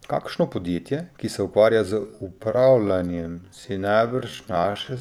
Kakšno podjetje, ki se ukvarja z upravljanjem, si najbrž naše